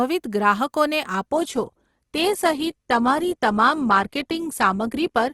ગ્રાહકોને આપો છો તે સહિત તમારી તમામ માર્કેટિંગ સામગ્રી પર